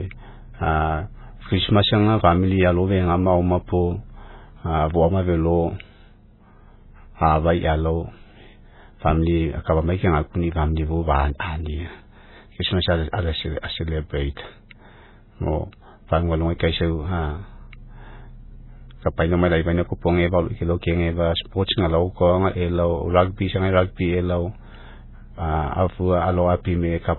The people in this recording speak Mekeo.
a aga famili alo egama puo a, foama felo, a'afai alao, akafamai kegakugani'i fou ania. a o, pagua alogai kaisau a, kapaina loifania koa iopoga, gefa aloi elao gefa galao koa elao isaga elao a afua alao opime'e, kapa